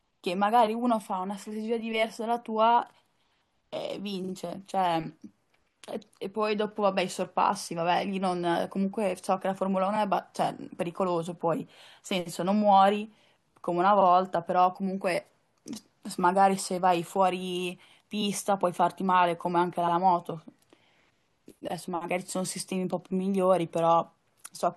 che magari uno fa una strategia diversa dalla tua e vince, cioè e, e poi dopo vabbè i sorpassi, vabbè lì non, comunque so che la Formula 1 è ba- cioè, pericoloso poi, nel senso non muori come una volta, però comunque s- magari se vai fuori pista puoi farti male come anche la moto. Adesso magari ci sono sistemi un po' più migliori, però so